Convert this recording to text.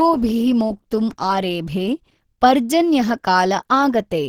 ಮೋಕ್ತುಮ್ ಆರೇಭೇ, ಪರ್ಜನ್ಯಃ ಕಾಲ ಆಗತೇ.